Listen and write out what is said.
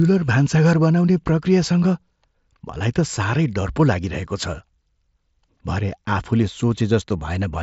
भान्साघर बनाउने प्रक्रियासँग मलाई त साह्रै डर पो लागिरहेको छ। भरे आफूले सोचेजस्तो भएन